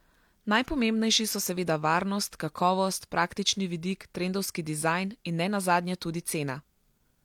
Najpomembnejši so seveda varnost, kakovost, praktični vidik, trendovski dizajn in ne nazadnje tudi cena.